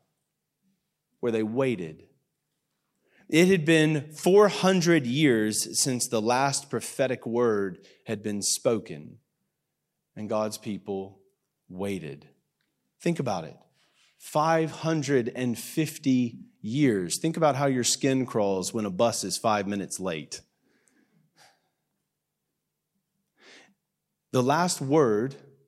where they waited it had been 400 years since the last prophetic word had been spoken, and God's people waited. Think about it 550 years. Think about how your skin crawls when a bus is five minutes late. The last word